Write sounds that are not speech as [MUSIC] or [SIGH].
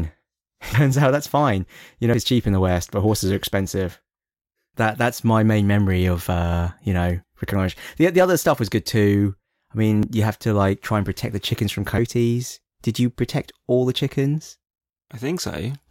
[LAUGHS] It turns out that's fine. You know, is cheap in the West, but horses are expensive. That that's my main memory of uh, you know recovering The the other stuff was good too. I mean, you have to like try and protect the chickens from coyotes. Did you protect all the chickens? I think so.